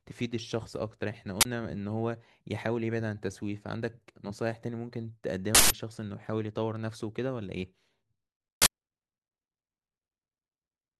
تفيد الشخص اكتر احنا قلنا ان هو يحاول يبعد عن التسويف فعندك نصايح تاني ممكن تقدمها للشخص انه يحاول يطور نفسه وكده ولا ايه